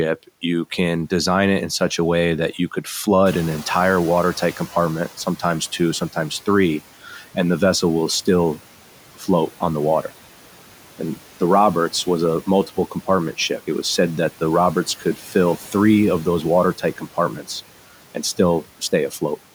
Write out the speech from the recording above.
ship you can design it in such a way that you could flood an entire watertight compartment sometimes two sometimes three and the vessel will still float on the water and the Roberts was a multiple compartment ship. It was said that the Roberts could fill three of those watertight compartments and still stay afloat.